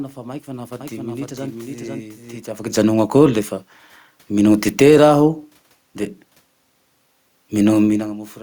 nafa maiky fa nafa dimy minitra zane ty afaky ijanonako eo lefa mino dite raho de, mino-minany mofo